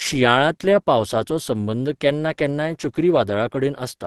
शिंयाळ्यांतल्या पावसाचो संबंद केन्ना केन्नाय चक्रीवादळां कडेन आसता.